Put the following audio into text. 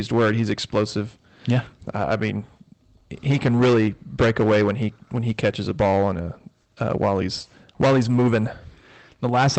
word. He's explosive. Yeah. Uh, I mean, he can really break away when he when he catches a ball and a uh, while he's while he's moving. The last